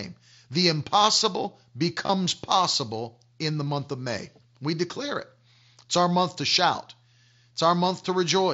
name. The impossible becomes possible in the month of May. We declare it. It's our month to shout, it's our month to rejoice